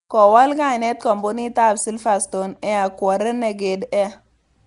Kowal kainet kampuniit ap Silverstone Air kwo Renegade air